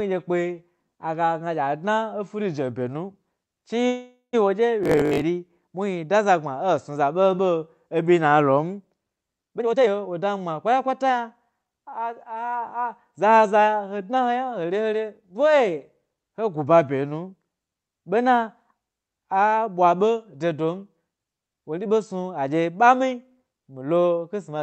gna ɗye kpe aga dna e furiji o bye num chni yi woɗye wyo wyo riyi muhni da za gbma e snu za ɓe ɓeo ė ɓyina lom, ɓe ɗye de yio wo da mi gbma kpakpata yna aaa zaza he dna he yna he te he ra ɓoe he gu ba ɓye mum, ɓena a ɓwa ɓee de dom wori ɓe snu aɗye ɓami mito khisimas